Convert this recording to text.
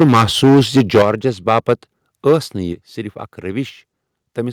محسوٗس زِ جارجَس باپتھ اوس نہٕ یہِ صرف اكھ روش ،تمِس